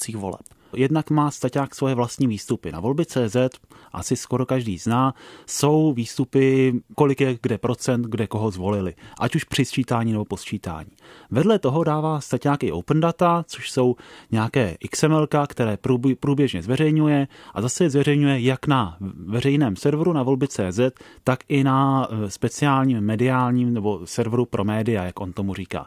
voleb? jednak má staťák svoje vlastní výstupy. Na CZ, asi skoro každý zná, jsou výstupy, kolik je kde procent, kde koho zvolili, ať už při sčítání nebo po sčítání. Vedle toho dává staťák i Open Data, což jsou nějaké XML, které průběžně zveřejňuje a zase je zveřejňuje jak na veřejném serveru na CZ, tak i na eh, speciálním mediálním nebo serveru pro média, jak on tomu říká.